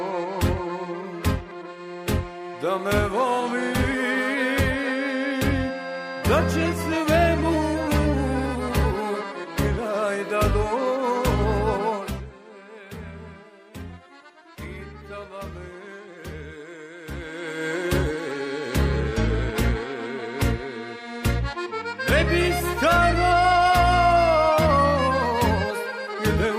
Da me voli Da će sve mu Kraj da dođe Pitala me Ne bi staro